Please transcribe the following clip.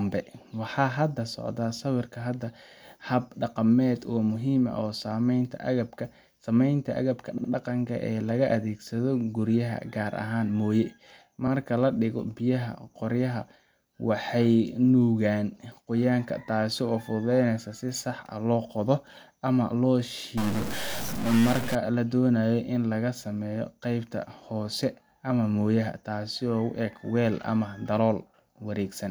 dambe. Waxa hadda ka socda sawirka waa hab dhaqameed oo muhiim u ah samaynta agabka dhaqanka ee la adeegsado guryaha, gaar ahaan mooye. Marka la dhigo biyaha, qoryaha waxay nuugaan qoyaanka, taasoo fududeysa in si sax ah loo qodo ama loo shiido marka la doonayo in laga sameeyo qaybta hoose ee mooyaha, taasoo u eg weel ama dalool wareegsan.